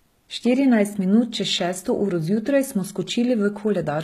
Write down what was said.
Štirinajst minut čez šesto uro zjutraj smo skočili v koledarsko